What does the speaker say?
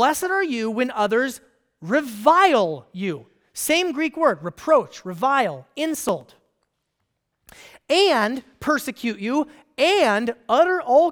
Blessed are you when others revile you. Same Greek word, reproach, revile, insult. And persecute you and utter all